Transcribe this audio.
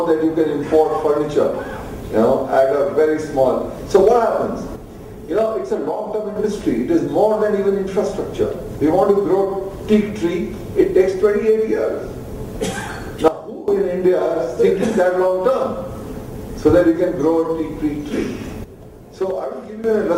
that you can import furniture, you know, at a very small. So what happens? You know, it's a long-term industry. It is more than even infrastructure. We want to grow teak tree. It takes 28 years. Now who in India is thinking that long term so that you can grow a tree, tree, tree? So I will give you an